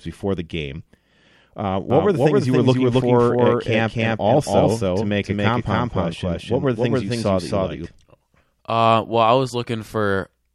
before the game. Uh, what were the things you were looking for at camp? And also, to make a compound question, what were the things you saw that you liked? Uh, well, I was looking for